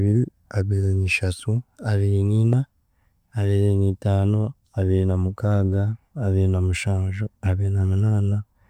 Abiriniishatu, Abiriniina, Abiriniitaano, Abirinamukaaga, Abirinamushanju, Abirinamunaana,